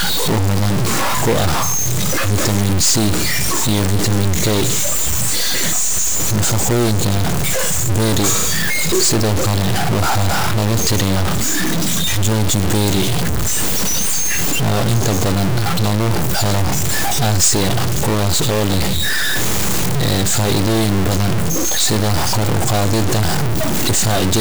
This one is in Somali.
u hodan ku ah faytamiin C iyo fiitamiin K. Noocyada berries sidoo kale waxaa lagu tiriyaa goji berries oo inta badan laga helo Aasiya, kuwaas oo leh faa’iidooyin badan sida kor u qaadidda difaaca